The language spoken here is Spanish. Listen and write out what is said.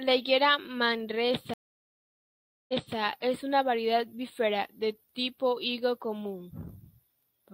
La higuera 'Manresa' es una variedad "bífera" de tipo higo común.